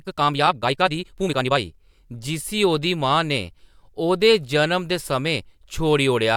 इक कामयाब गायका दी भूमिका नभाई, जिस्सी ओह्‌‌‌दी मां ने ओह्‌‌‌दे जनम दे समें छोड़ी ओड़ेआ